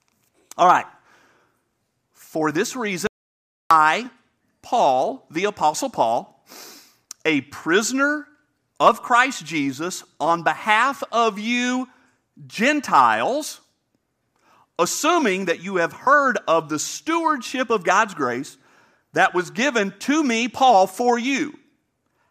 All right. For this reason, I, Paul, the Apostle Paul, a prisoner of Christ Jesus, on behalf of you Gentiles, assuming that you have heard of the stewardship of God's grace that was given to me, Paul, for you,